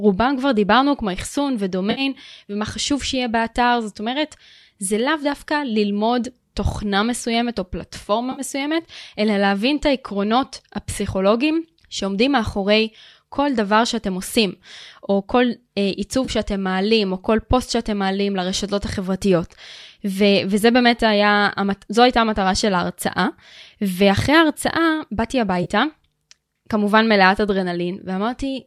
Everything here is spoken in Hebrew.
רובם כבר דיברנו, כמו אחסון ודומיין, ומה חשוב שיהיה באתר, זאת אומרת, זה לאו דווקא ללמוד תוכנה מסוימת או פלטפורמה מסוימת, אלא להבין את העקרונות הפסיכולוגיים שעומדים מאחורי כל דבר שאתם עושים, או כל אה, עיצוב שאתם מעלים, או כל פוסט שאתם מעלים לרשתות החברתיות. ו- וזה באמת היה, המת- זו הייתה המטרה של ההרצאה. ואחרי ההרצאה באתי הביתה, כמובן מלאת אדרנלין, ואמרתי,